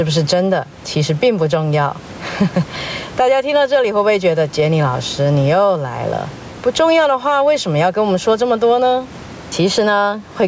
不是真的，其实并不重要。大家听到这里，会不会觉得杰尼老师你又来了？不重要的话，为什么要跟我们说这么多呢？其实呢，会